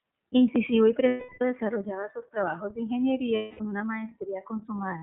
Incisivo y preciso desarrollaba sus trabajos de ingeniería con una maestría consumada.